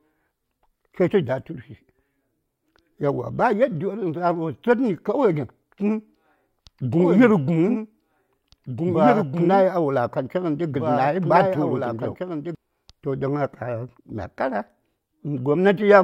sai tə da:turshi yauwa ba yadiyodaŋ za:r wo tsənni kawai guŋ yir guŋəŋ ba kə nayi a walakanche ŋəndi gəd nayi ba tu:r ŋən diyo don haka mya kara uhm gobnati yan